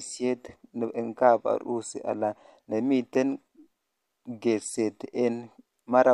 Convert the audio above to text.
en kap arusi nemiten keset mara